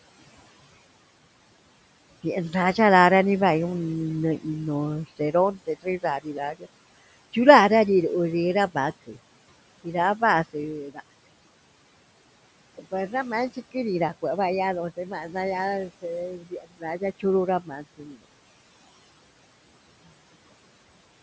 piernachi raranibayun yinuseronte zizarilalli chularaꞌarirori bakeꞌe yiraꞌbase daꞌld per naa manchkirinila kwebaꞌa ya los demás bayalzeꞌe biꞌechnaꞌ chiruraꞌa mankininoꞌo.